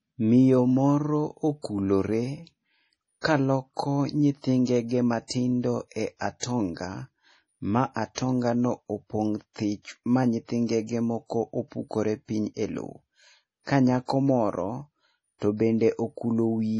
Miyo moro okulore kaloko nyithi ngege matindo e atonga, ma atonga no opong' thich, ma nyithi ngege moko opukore piny elowo, ka nyako moro to bende okulo wiye